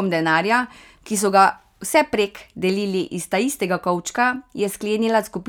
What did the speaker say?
denarja, ki so ga vsevprek delili iz taistega kovčka, je sklenila